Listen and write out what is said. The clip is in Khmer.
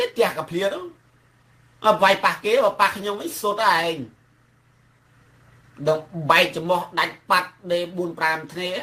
ទេផ្ទះកាភ្លៀនអើវាយប៉ះគេបើប៉ះខ្ញុំអីសុទ្ធឯងដល់បែកច្មោះដាច់ប៉ាត់ដេ4 5ធ្នេ